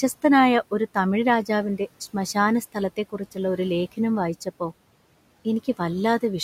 പ്രശസ്തനായ ഒരു തമിഴ് രാജാവിന്‍റെ ശ്മശാന സ്ഥലത്തെക്കുറിച്ചുള്ള ഒരു ലേഖനം വായിച്ചപ്പോ എനിക്ക് വല്ലാതെ